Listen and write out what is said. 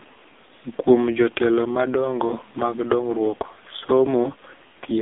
Kuom jotelo madongo mag dongruok, somo, thieth,